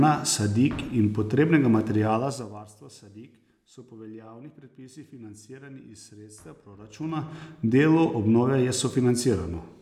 sadik in potrebnega materiala za varstvo sadik so po veljavnih predpisih financirani iz sredstev proračuna, delo obnove je sofinancirano.